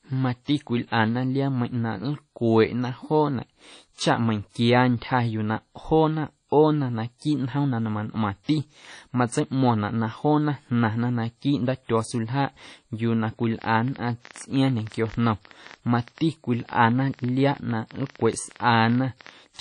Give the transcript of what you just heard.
mati cwilꞌana liaameiⁿꞌ na ꞌaacweeꞌna joonaꞌ chaꞌ meiⁿnquia ntyja yuu na joona ꞌoona naquiiꞌ njoom na mantꞌmaⁿti matseiꞌmo̱ⁿnaꞌ na joona jnaⁿna naquiiꞌ ndatyuaa suljaaꞌ yuu na cwilꞌa nnꞌaⁿ tsꞌiaaⁿ ñequio jnom mati cwilꞌana liaa na nlcweeꞌ sꞌaana